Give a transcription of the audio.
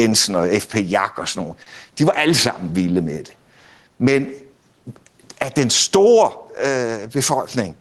Jensen og F.P. Jak og sådan noget. De var alle sammen vilde med det. Men af den store øh, befolkning.